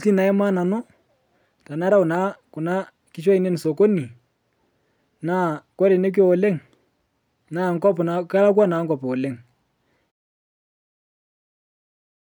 naemaa nanu, tanarau taa kuna kishu ainen sokoni naa kore nekwe oleng',naa nkop kelekwa naa nkop oleng',naku kalo naa naa kapero